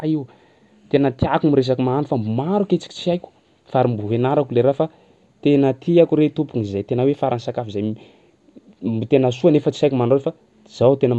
io, tena tiàko miresaka mahandro fa mbo maro ketriky tsy haiko fa ary mbo hianarako le raha fa tena tiako re tompoko izay tena hoe faran'ny sakafo zay tena soa nefa tsy haiko mahandro azy fa zaho tena